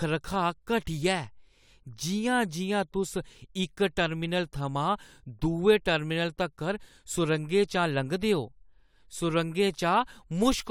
रक्ख-रखाऽ घटिया ऐ। जिʼयां-जिʼयां तुस इक टर्मिनल थमां दुए टर्मिनल तक्कर सुरंगे चा लंघदे ओ, सुरंगें चा मुश्क